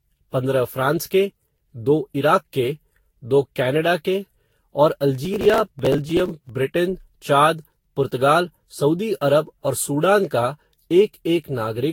पंद्रह फ़्रांस के, दो इराक के, दो कॅनाडा के, और अल्जीरिया, बेल्जियम, ब्रिटेन, चाद, पुर्तगाल, सऊदी अरब, और सूडान का एक एक नागरिक,